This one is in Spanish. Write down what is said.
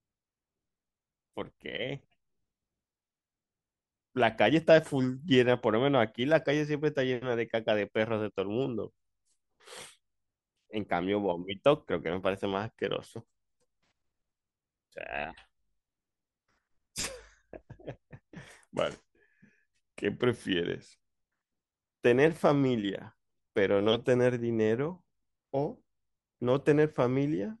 ¿Por qué? La calle está full llena, por lo menos aquí la calle siempre está llena de caca de perros de todo el mundo. En cambio, vómito creo que me parece más asqueroso. O sea, vale, ¿qué prefieres? ¿Tener familia, pero no tener dinero? ¿O no tener familia,